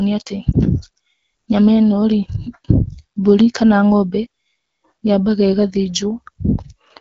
nĩ atĩ, nyama ĩno rĩ mbũri kana ng'ombe yambaga ĩgathĩnjwo